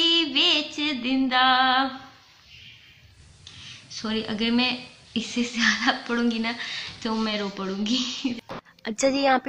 बेच दिंदा सॉरी अगर मैं इससे ज़्यादा पढ़ूंगी ना तो मैं रो पढ़ूंगी अच्छा जी यहाँ